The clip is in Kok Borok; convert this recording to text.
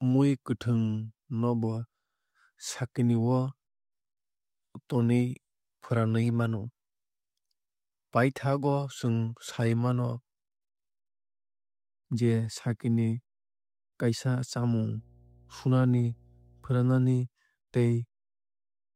Mui kwthwng no bo sakini o tonui fwranwui mano. Paithago chwng sai mano je sakini kaisa chamung sunani fwranani tei